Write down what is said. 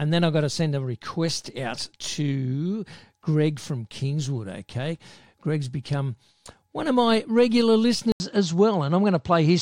And then I've got to send a request out to Greg from Kingswood, okay? Greg's become one of my regular listeners as well, and I'm going to play his